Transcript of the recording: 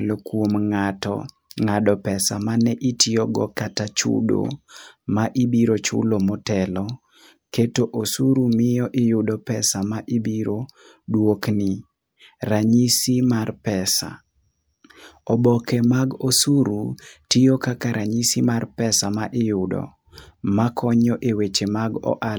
kuom ng'ato ng'ado pesa mane itiyogo kata chudo mane ibiro chulo motelo. Keto osuru miyo ibiro yudo pesa ma ibiro duokni. Oboke mag osuru tiyo kaka ranyisi mar pesa ma iyudo makonyo eweche mag ohala,